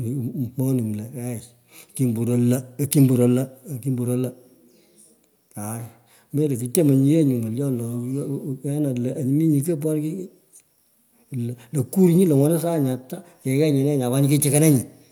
monung lo eei kimboroi lo, kimboroi lo, kimboroi lo, aai mende kityemei ye nyo ng’olyon lo, wena lo anyi lo lo kurinyi nyono sany atai keanyi nee nya kwonyi kichukananyi.